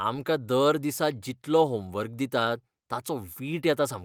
आमकां दर दिसा जितलो होमवर्क दितात, ताचो वीट येता